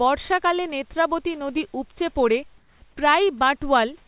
বর্ষাকালে নেত্রাবতী নদী উপচে পড়ে প্রায়ই বাঁটওয়াল